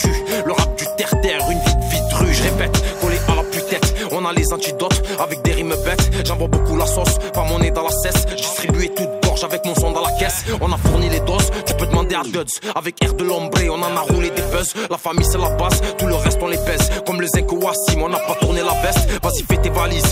tuent. Le rap du terre-terre, une vite, vite rue. Je répète, collé à la putette. On a les antidotes avec des rimes bêtes. J'envoie beaucoup la sauce, pas mon nez dans la cesse. Distribué tout avec mon son dans la caisse. On a fourni les doses, tu peux demander à Duds. Avec air de l'ombre, on en a roulé des buzz. La famille c'est la base, tout le reste on les pèse. Comme le zinc Asim on n'a pas tourné la veste. Vas-y fais tes valises,